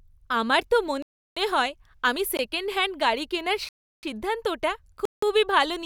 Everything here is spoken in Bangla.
আমার তো মনে হয় আমি সেকেন্ড হ্যান্ড গাড়ি কেনার সিদ্ধান্তটা খুবই ভালো